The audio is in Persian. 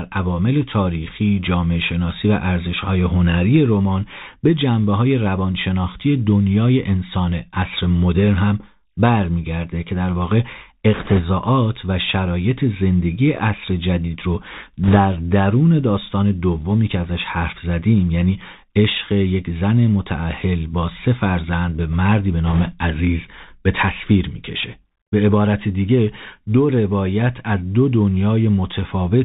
عوامل تاریخی، جامعه شناسی و ارزش های هنری رمان به جنبه های روانشناختی دنیای انسان عصر مدرن هم برمیگرده که در واقع اقتضاعات و شرایط زندگی عصر جدید رو در درون داستان دومی که ازش حرف زدیم یعنی عشق یک زن متعهل با سه فرزند به مردی به نام عزیز به تصویر میکشه به عبارت دیگه دو روایت از دو دنیای متفاوت